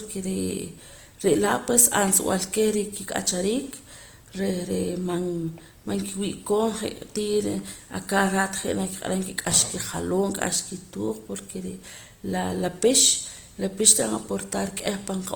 porque ree' re laa'pues aansub'al keh reh kik'achariik reh reh man manki'wii' koon je'tii reh a cada rato je' nakiq'aram k'axa kijaloom k'axa kituut porque re' laa pix la pix tirib'an aportar k'eh pan